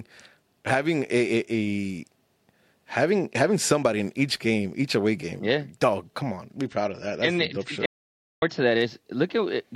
having a, a, a having having somebody in each game, each away game. Yeah, dog, come on, be proud of that. That's and, dope shit. more to that is look at